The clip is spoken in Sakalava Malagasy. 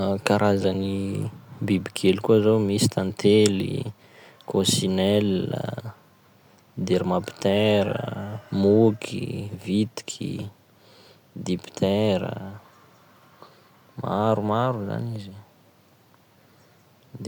Karazan'ny bibikely koa zao: misy tantely, cocinelle a, dermaptère a, moky, vitiky, diptère a, maromaro zany izy e; de